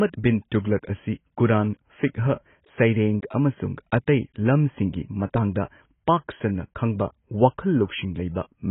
ꯕꯤꯟ ꯇꯨꯒꯂꯛ ꯑꯁꯤ ꯀꯨꯔꯥꯟ, ꯐꯤꯛꯍ, ꯁꯩꯔꯦꯡ ꯑꯃꯁꯨꯡ ꯑꯇꯩ ꯂꯝꯁꯤꯡꯒꯤ ꯃꯇꯥꯡꯗ ꯄꯥꯛ ꯁꯟꯅ ꯈꯪꯕ ꯋꯥꯈꯜ ꯂꯧꯁꯤꯡ ꯂꯩꯕ